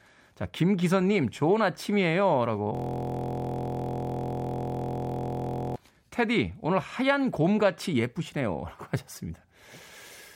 자, 김기선님, 좋은 아침이에요. 라고 테디, 오늘 하얀 곰같이 예쁘시네요. 라고 하셨습니다.